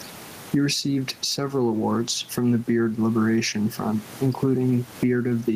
He received several awards from the Beard Liberation Front, including "Beard of the